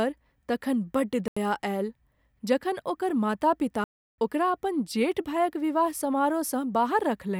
पर तखन बड्ड दया आयल जखन ओकर माता पिता ओकरा अपन जेठ भायक विवाह समारोहसँ बाहर रखलनि।